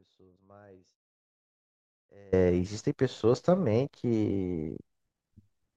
é, existem pessoas também que